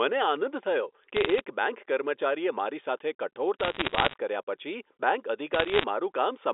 મને આનંદ થયો કે એક બેંક કર્મચારીએ મારી સાથે કઠોરતાથી વાત કર્યા પછી બેંક અધિકારીએ મારું કામ